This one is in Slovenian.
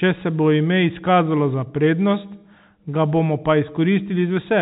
Če se bo ime izkazalo za prednost, ga bomo pa izkoristili z